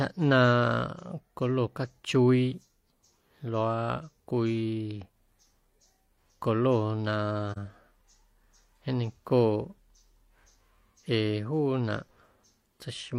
ꞌnaaⁿꞌ colo cachuiiꞌ joꞌ luaaꞌ cwii colo na jeeⁿ ñencooꞌ ee juunaꞌ